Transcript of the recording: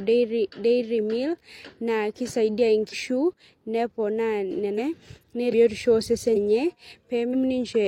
dairy meal naa kisaidia inkishu neponaa nena neret tebiotisho oseseni lenye pemetum ninche